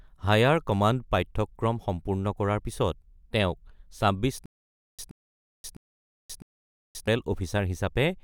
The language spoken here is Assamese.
হাইয়াৰ কমাণ্ড পাঠ্যক্ৰম সম্পূৰ্ণ কৰাৰ পিছত তেওঁক ২৬ জেনেৰেল অফিচাৰ হিচাপে